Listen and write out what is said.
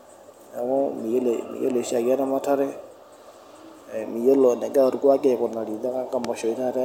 amu miyiolo esiai ee ramatare miyiolo enegira irkuaaki aikunari tena nkimasho oshii tata